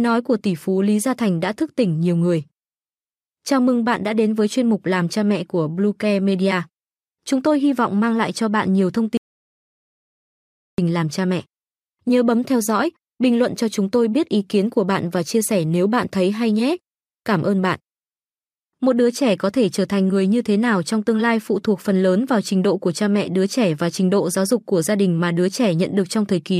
nói của tỷ phú Lý Gia Thành đã thức tỉnh nhiều người. Chào mừng bạn đã đến với chuyên mục làm cha mẹ của Bluecare Media. Chúng tôi hy vọng mang lại cho bạn nhiều thông tin trình làm cha mẹ. Nhớ bấm theo dõi, bình luận cho chúng tôi biết ý kiến của bạn và chia sẻ nếu bạn thấy hay nhé. Cảm ơn bạn. Một đứa trẻ có thể trở thành người như thế nào trong tương lai phụ thuộc phần lớn vào trình độ của cha mẹ đứa trẻ và trình độ giáo dục của gia đình mà đứa trẻ nhận được trong thời kỳ